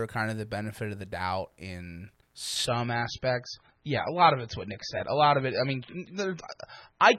kind of the benefit of the doubt in some aspects, yeah, a lot of it's what Nick said. A lot of it, I mean, I